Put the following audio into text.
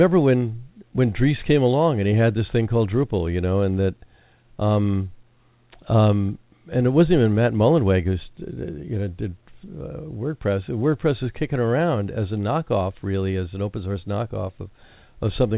remember when when Dries came along and he had this thing called Drupal, you know, and that, um, um, and it wasn't even Matt Mullenweg who's, uh, you know, did uh, WordPress. WordPress is kicking around as a knockoff, really, as an open source knockoff of, of something